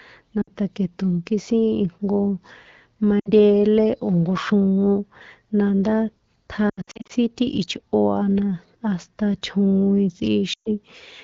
a taketꞌo̱nkí sin ijnko mantele o̱ nko xroon nandá tjasin sin ti ichꞌo a na hasta chjoin tsꞌixin,